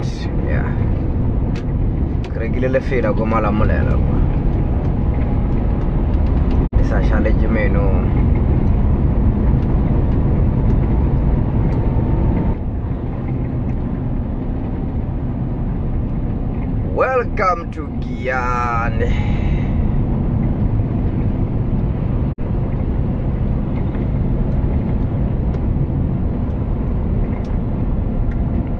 Yeah. regularly Kregilele fila go Malamulele. Isa shale jimeno. Welcome to Giyani.